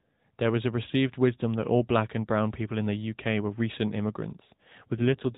There was a received wisdom that all black and brown people in the UK were recent immigrants, with little